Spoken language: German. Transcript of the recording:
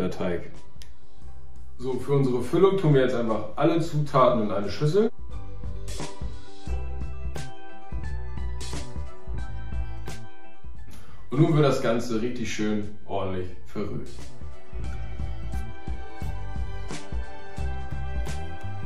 Blätterteig. So, für unsere Füllung tun wir jetzt einfach alle Zutaten in eine Schüssel. Und nun wird das Ganze richtig schön ordentlich verrührt.